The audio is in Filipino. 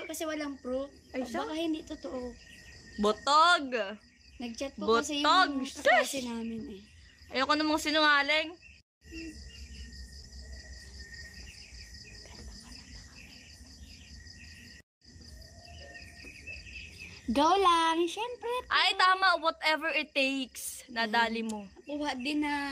kasi walang proof. Ay, siya? Baka hindi totoo. Botog. Nag-chat po Botog. kasi yung kaklase namin eh. Ayoko namang sinungaling. Go lang, syempre. Ay, tama. Whatever it takes, nadali mo. Kuha din ng